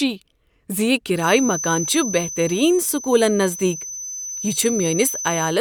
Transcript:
ز یہ کرایہ مکان چھ بہتٔریٖن سکوٗلن نزدیٖک۔ یہ چھ میٛٲنس عیالس